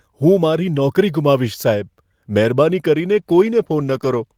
હું મારી નોકરી ગુમાવીશ, સાહેબ. મહેરબાની કરીને કોઈને ફોન ન કરો.